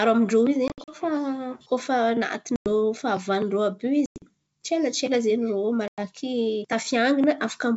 maro amindrô io zen̈y. Koa fa natin-drô fahavalon-drô tsy ela tsy ela ze rô malaky tafiangana afaka